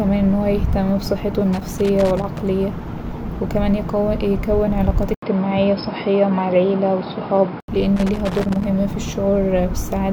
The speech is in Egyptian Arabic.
كمان إن هو يهتم بصحته النفسية والعقلية وكمان يك- يكون علاقات اجتماعية صحية مع العيلة والصحاب لإن ليها دور مهم في الشعور بالسعادة